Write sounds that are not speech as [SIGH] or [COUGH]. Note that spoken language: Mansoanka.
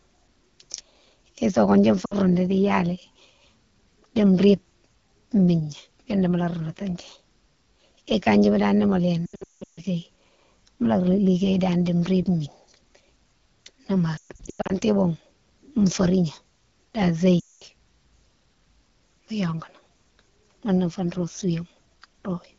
[NOISE] [HESITATION] sokone fou roudou di fou roudou di yal, di ripe migna younné mo roudoutidji, ikandjima dane nimo léni, ni molo liguéghi, mola liguighi dane di ripe migne na mar. Ibanti boughe, forigna da géti mo yongounan ghounné fé nro souwéma nro.